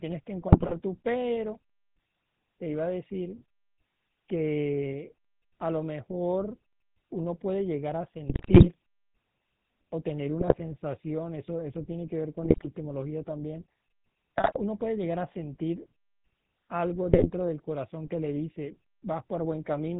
tienes que encontrar tú, pero te iba a decir que a lo mejor uno puede llegar a sentir o tener una sensación, eso, eso tiene que ver con epistemología también. Ah, Uno puede llegar a sentir algo dentro del corazón que le dice, vas por buen camino